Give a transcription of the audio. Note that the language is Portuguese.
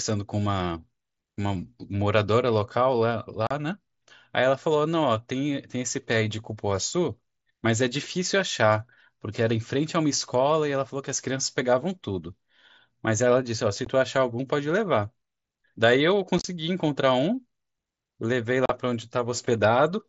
com uma, uma moradora local lá, lá, né? Aí ela falou: "Não, ó, tem tem esse pé aí de cupuaçu, mas é difícil achar, porque era em frente a uma escola e ela falou que as crianças pegavam tudo. Mas ela disse: "Ó, se tu achar algum, pode levar." Daí eu consegui encontrar um, levei lá para onde estava hospedado.